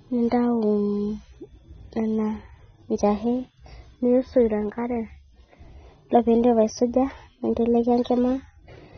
nintayu nena nchahe, niisuj tenkare ore peindip aisuja ninteleiki enkima